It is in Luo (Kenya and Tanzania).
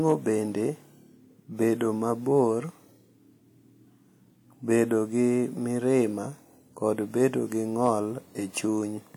bende bedo mabor, bedo gi mirima, kod bedo gi ng’ol e chuny.